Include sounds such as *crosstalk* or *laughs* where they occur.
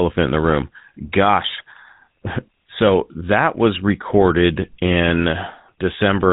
elephant in the room. Gosh. *laughs* So that was recorded in December